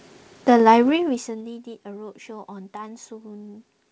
the library recently did a roadshow on Tan soon